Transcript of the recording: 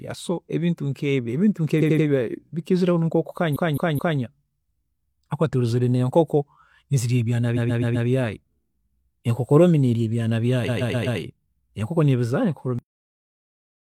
So ebintu nkebi, ebintu nkebi bikizire kukanya hakuba turozire n'enkoko nizirya ebyaana byaayo, enkokoromi neerya ebyaana byaayo, enkoko nebizaara, enkokoromi